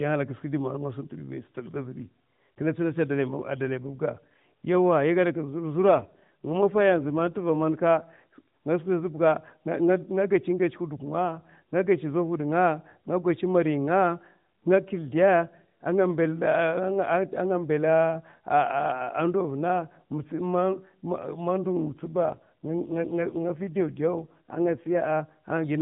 azbi, yauwa a dlay babba ga. yè gaèa kinè zura nga maffahi atang mana nga gèchè huduk nga. nga gèchè mari nga. a nga a nga kiè zlè anga mbèlè ndo avuna. man ndo muts ba nga fi dèudèu